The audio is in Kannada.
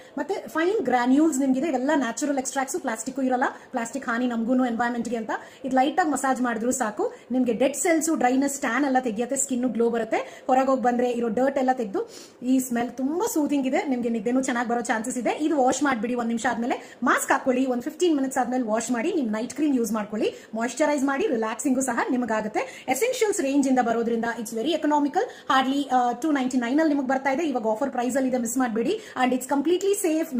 ಮತ್ತೆ ಫೈನ್ ಗ್ರಾನ್ಯೂಲ್ಸ್ ಇದೆ ಎಲ್ಲ ನ್ಯಾಚುರಲ್ ಎಕ್ಸ್ಟ್ರಾಕ್ಸು ಪ್ಲಾಸ್ಟಿಕ್ ಇರಲ್ಲ ಪ್ಲಾಸ್ಟಿಕ್ ಹಾನಿ ನಮಗೂ ಎನ್ವೈರನ್ಮೆಂಟ್ಗೆ ಅಂತ ಇದು ಆಗಿ ಮಸಾಜ್ ಮಾಡಿದ್ರು ಸಾಕು ನಿಮಗೆ ಡೆಡ್ ಸೆಲ್ಸ್ ಡ್ರೈನೆಸ್ ಟ್ಯಾನ್ ಎಲ್ಲ ತೆಗೆಯುತ್ತೆ ಸ್ಕಿನ್ ಗ್ಲೋ ಬರುತ್ತೆ ಹೊರಗೆ ಹೊರಗೋಗಿ ಬಂದ್ರೆ ಇರೋ ಡರ್ಟ್ ಎಲ್ಲ ತೆಗೆದು ಈ ಸ್ಮೆಲ್ ತುಂಬಾ ಸೂತಿಂಗ್ ಇದೆ ನಿಮಗೆ ನಿದ್ದೆನು ಚೆನ್ನಾಗಿ ಬರೋ ಚಾನ್ಸಸ್ ಇದೆ ಇದು ವಾಶ್ ಮಾಡಿಬಿಡಿ ಒಂದ್ ನಿಮಿಷ ಆದ್ಮೇಲೆ ಮಾಸ್ಕ್ ಹಾಕೊಳ್ಳಿ ಒಂದು ಫಿಫ್ಟೀನ್ ಮಿನಿಟ್ಸ್ ಆದ್ಮೇಲೆ ವಾಶ್ ಮಾಡಿ ನಿಮ್ ನೈಟ್ ಕ್ರೀಮ್ ಯೂಸ್ ಮಾಡ್ಕೊಳ್ಳಿ ಮಾಯಶ್ಚರೈಸ್ ಮಾಡಿ ರಿಲ್ಯಾಕ್ಸಿಂಗು ಸಹ ನಿಮಗಾಗುತ್ತೆ ಎಸೆನ್ಷಿಯಲ್ಸ್ ರೇಂಜ್ ಇಂದ ಬರೋದ್ರಿಂದ it's very economical hardly two ninety nine ಅಲ್ಲಿ ನಿಮಗೆ ಬರ್ತಾ ಇದೆ ಇವಾಗ ಆಫರ್ ಪ್ರೈಸ್ ಅಲ್ಲಿ ಇದೆ ಮಿಸ್ ಮಾಡಬೇಡಿ ಅಂಡ್ ಇಟ್ಸ್ ಕಂಪ್ಲೀಟ್ಲಿ ಸೇಫ್